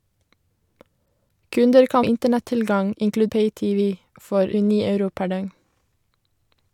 Kunder kan internett-tilgang inkludert pay-tv for 29 euro per døgn.